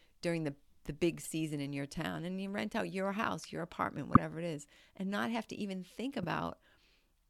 during the the big season in your town and you rent out your house, your apartment, whatever it is, and not have to even think about